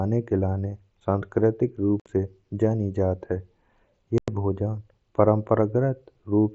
खाने के लिए सांस्कृतिक रूप से जानी जाती है। यह भोजन परंपरागत रूप